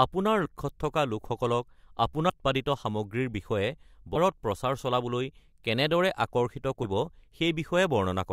আপোনাৰ লক্ষ্যত থকা লোকসকলক আপোনাৰ উৎপাদিত সামগ্ৰীৰ বিষয়ে বজাৰত প্ৰচাৰ চলাবলৈ কেনেদৰে আকৰ্ষিত কৰিব সেই বিষয়ে বৰ্ণনা